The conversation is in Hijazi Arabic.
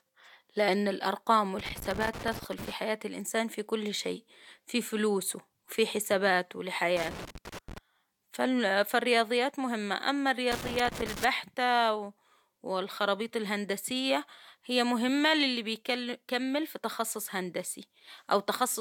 لإن الأرقام والحسابات تدخل في حياة الإنسان في كل شيء، في فلوسه في حساباته لحياته، فال فالرياضيات مهمة، أما الرياضيات البحتة والخرابيط الهندسية هي مهمة للي بيكل كمل في تخصص هندسي أو تخصص